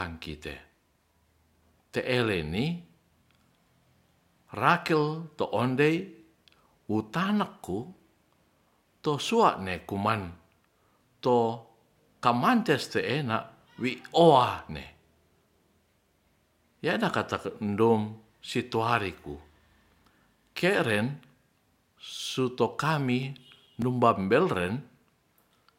kite te eleni rakel to ondei wu tanak ku to suane kuman to kamantes a wi owah ne yana kata mundom situariku kere sutokami numba belren